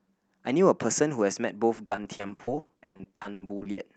I knew a person who has met both Gan Thiam Poh and Tan Boo Liat